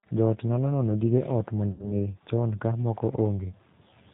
Joot nyalo nono gige ot mondo ng'ee chon ka moko onge.